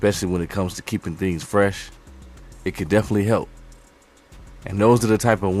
Especially when it comes to keeping things fresh, it could definitely help. And those are the type of